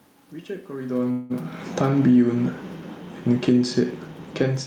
Richard Corridon Tan Biyun and King Seet Ken